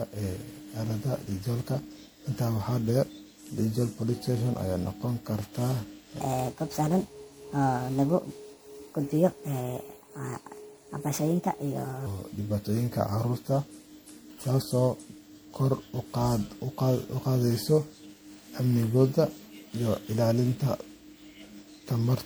ah ee aaladaha digitalka. Intaa waxaa dheer, Digital Police Station ayaa noqon karta goob sahlan oo loogu gudbiyo cabashooyinka iyo dhibaatooyinka carruurta, taasoo kor u qaadaysa amnigooda iyo ilaalinta